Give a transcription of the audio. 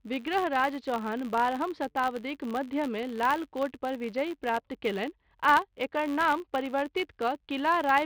विग्रहराज चौहान बारहम शताब्दीक मध्यमे लाल कोट पर विजय प्राप्त कयलनि आ एकर नाम परिवर्तित कऽ किला राय